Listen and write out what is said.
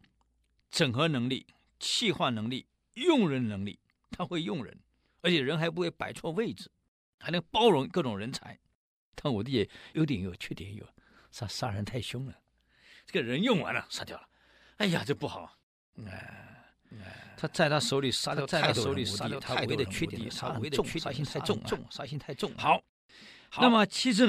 整合能力、气化能力、用人能力，他会用人，而且人还不会摆错位置，还能包容各种人才。但武帝也点有缺点，有杀杀人太凶了，这个人用完了杀掉了，哎呀，这不好。哎，他在他手里杀掉太多人，武帝他唯一的缺点是杀很重，杀心太重啊。好，那么其次